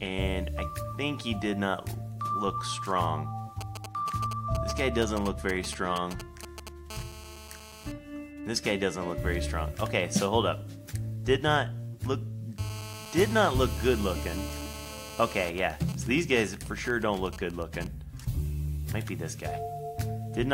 and I think he did not look strong. This guy doesn't look very strong. This guy doesn't look very strong. Okay, so hold up. Did not look did not look good looking. Okay, yeah. So these guys for sure don't look good looking. Might be this guy. Did